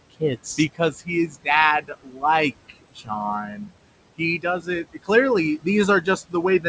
kids? Because he is dad like, Sean. He does it clearly. These are just the way the